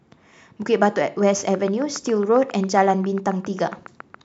Bukit Batok West Avenue Still Road and Jalan Bintang Tiga